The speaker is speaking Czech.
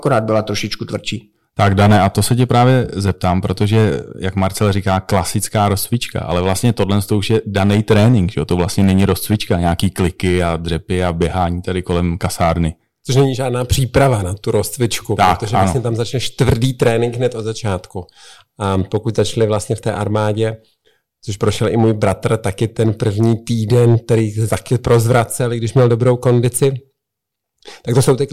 akorát byla trošičku tvrdší. Tak, Dané, a to se tě právě zeptám, protože, jak Marcel říká, klasická rozcvička, ale vlastně tohle to už je daný trénink, že jo? to vlastně není rozcvička, nějaký kliky a dřepy a běhání tady kolem kasárny. Což není žádná příprava na tu rozcvičku, tak, protože vlastně ano. vlastně tam začneš tvrdý trénink hned od začátku. A pokud začali vlastně v té armádě což prošel i můj bratr, taky ten první týden, který taky prozvracel, když měl dobrou kondici. Tak to jsou ty